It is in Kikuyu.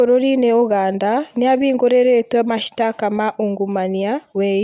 bũrũrinĩ Uganda nĩambingurĩrĩtwe mashtaka ma ungumania, wei